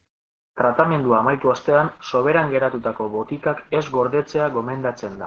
Tratamendua amaitu ostean soberan geratutako botikak ez gordetzea gomendatzen